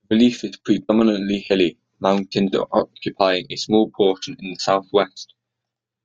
The relief is predominantly hilly, mountains occupying a small portion in the south-west.